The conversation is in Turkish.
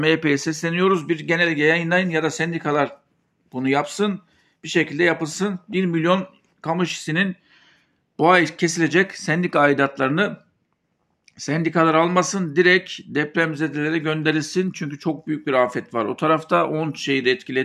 MHP'ye sesleniyoruz. Bir genelge yayınlayın ya da sendikalar bunu yapsın. Bir şekilde yapılsın. 1 milyon kamu işçisinin bu ay kesilecek sendika aidatlarını sendikalar almasın direkt depremzedelere gönderilsin. Çünkü çok büyük bir afet var. O tarafta 10 şehir etkiledi.